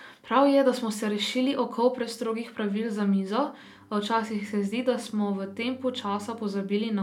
Prav je, da smo se rešili okov prestrogih pravil za mizo, a včasih se zdi, da smo v tempu časa pozabili